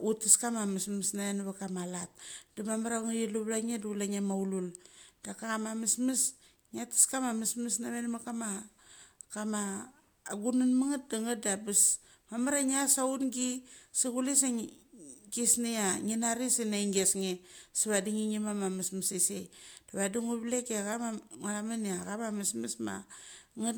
utes kama mesmes nave ngevet kama lat. De mamar chia nge thitlu vetha nge de chule nge maulul. Daka ma mesmes nave namat kama gunan mat ngat de ngat dades mamar chia ngias saungi sechu chisnia ngnari se ngi gas nge. Se vadi ngi ngim ama mesmes ma ngat